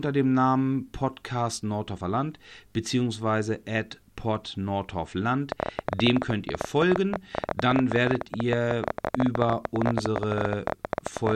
dem Namen Podcast Nordhofer Land bzw. at Pod Nordhoff Land. Dem könnt ihr folgen. Dann werdet ihr über unsere Folgen,